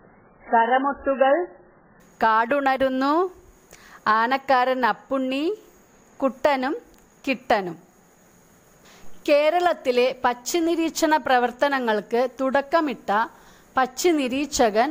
കരമൊട്ടുകൾ കാടുണരുന്നു ആനക്കാരൻ അപ്പുണ്ണി കുട്ടനും കിട്ടനും കേരളത്തിലെ പക്ഷി നിരീക്ഷണ പ്രവർത്തനങ്ങൾക്ക് തുടക്കമിട്ട പക്ഷി നിരീക്ഷകൻ